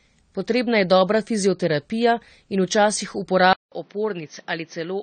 Potrebna je dobra fizioterapija in včasih uporaba opornic ali celo